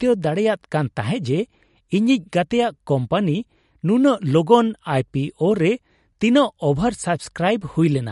ᱫᱟᱲᱮᱭᱟᱫ ᱠᱟᱱ ᱛᱟᱦᱮᱸᱫ ᱡᱮ ᱤᱧᱤᱡ ᱜᱟᱛᱮᱭᱟᱜ ᱠᱳᱢᱯᱟᱱᱤ ᱱᱩᱱᱟᱹᱜ ᱞᱚᱜᱚᱱ ᱟᱭ ᱯᱤ ᱳ ᱨᱮ ᱛᱤᱱᱟᱹᱜ ᱳᱵᱷᱟᱨ ᱥᱟᱵᱽᱥᱠᱨᱟᱭᱤᱵᱽ ᱦᱩᱭ ᱞᱮᱱᱟ